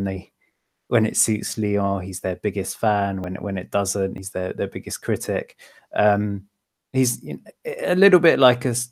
they when it suits Lyon, he's their biggest fan. When when it doesn't, he's their their biggest critic. Um, he's a little bit like a,